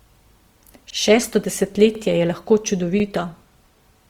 Šesto desetletje je lahko čudovito.